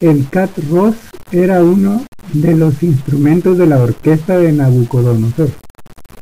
El "qath‧róhs" era uno de los instrumentos de la orquesta de Nabucodonosor.